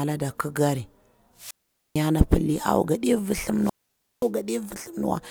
alada ki kari na pdi awo gaɗe vithim niwa